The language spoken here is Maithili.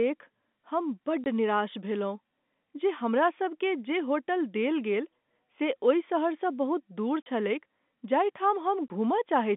देखि हम बड़ निराश भेलहुँ जे हमरासभकेँ जे होटल देल गेल से ओहि सहरसँ बहुत दूर छलैक जाहिठाम हम घूमय चाहैत